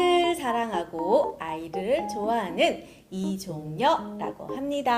책을 사랑하고 아이를 좋아하는 이종녀라고